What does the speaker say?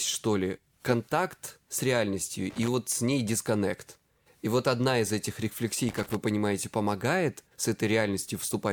что ли, контакт с реальностью и вот с ней дисконнект. И вот одна из этих рефлексий, как вы понимаете, помогает с этой реальностью вступать